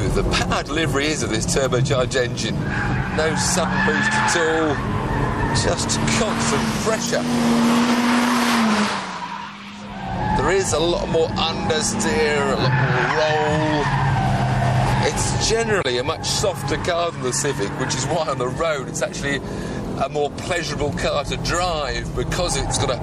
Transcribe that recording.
the power delivery is of this turbocharged engine. No sudden boost at all, just constant pressure. There is a lot more understeer, a lot more roll. It's generally a much softer car than the Civic, which is why on the road it's actually a more pleasurable car to drive because it's got